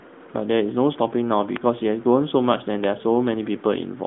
but there is no stopping now because IT has grown so much and there are so many people involved